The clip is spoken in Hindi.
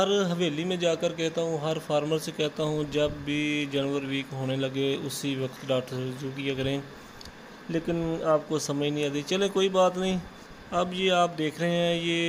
हवेली में जाकर कहता हूँ हर फार्मर से कहता हूँ जब भी जानवर वीक होने लगे उसी वक्त डॉक्टर से जो किया करें लेकिन आपको समझ नहीं आती चले कोई बात नहीं अब ये आप देख रहे हैं ये